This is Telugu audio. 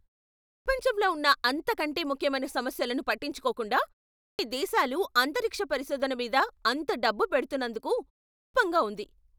ప్రపంచంలో ఉన్న అంతకంటే ముఖ్యమైన సమస్యలను పట్టించుకోకుండా, దేశాలు అంతరిక్ష పరిశోధన మీద అంత డబ్బు పెడుతున్నందుకు కోపంగా ఉంది.